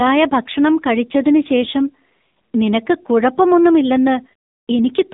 ഭക്ഷണം കഴിച്ചതിന് ശേഷം നിനക്ക് കുഴപ്പമൊന്നുമില്ലെന്ന് എനിക്ക്